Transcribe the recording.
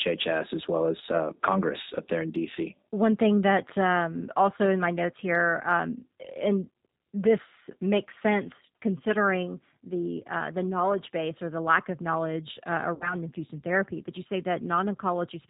HHS, as well as uh, Congress up there in DC. One thing that um, also in my notes here, um, and this makes sense considering the uh, the knowledge base or the lack of knowledge uh, around infusion therapy. But you say that non oncology